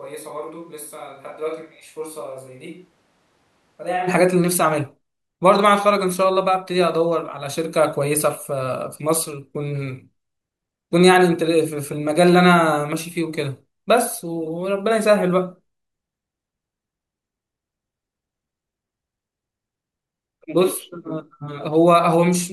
كويسه برضو لسه لحد دلوقتي ما جاليش فرصه زي دي فده يعني الحاجات اللي نفسي اعملها برضه بعد ما اتخرج ان شاء الله بقى ابتدي ادور على شركه كويسه في في مصر تكون تكون يعني انت- في في المجال اللي انا ماشي فيه وكده بس وربنا يسهل بقى بص آه، هو هو مش